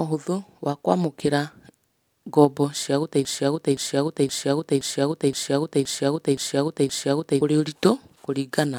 ũhũthũ wa kwamũkĩra ngombo cia gũtheitia kũrĩ ũritũ kũringana